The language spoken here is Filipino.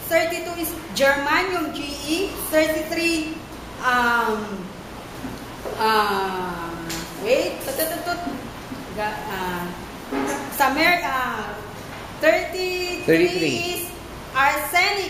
32 is germanium GE, 33 um, uh, wait, tutututut, uh, Samer, uh, 33, 33 is arsenic